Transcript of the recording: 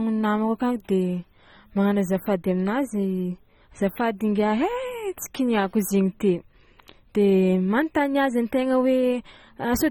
namako aka de magnano azafady aminazy: azafady ngiahy ai! Tsy kiniàko izy igny teo, de manontany azy an-tegna hoe: a sao